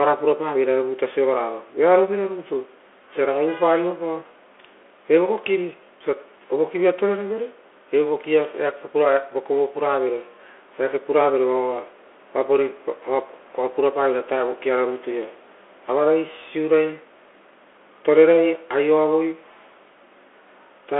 Oira pura paveira evovuta sovaraia rearo vira rutu vosia ragai uvupaerivo pao, evoi voki vosia orokivaia toreravere eakea vokovo puravere, eake puravere uapa riipapara, oa pura parera vokia ra rutu ia avarai sisiurai, torerai aioavoi ora